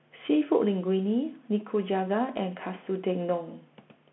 Seafood Linguine Nikujaga and Katsu Tendon